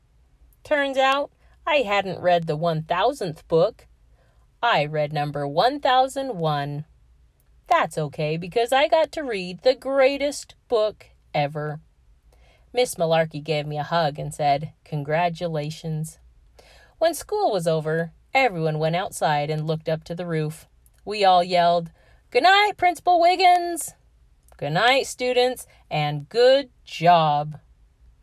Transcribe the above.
Turns out I hadn't read the 1000th book. I read number 1001. That's okay because I got to read the greatest book ever. Miss Malarkey gave me a hug and said, Congratulations. When school was over, everyone went outside and looked up to the roof. We all yelled, Good night, Principal Wiggins! Good night, students, and good job!